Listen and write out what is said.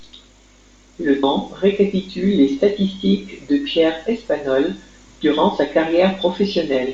Le suivant récapitule les statistiques de Pierre Espanol durant sa carrière professionnelle.